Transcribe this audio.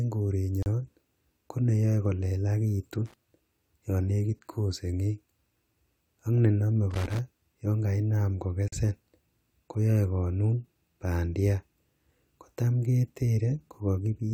eng korenyon ko neyae kolelagitun yon negit kosengeng ak ne name kora yon kainam kogesen koyae konun bandiat. Kotam ketere kogagipit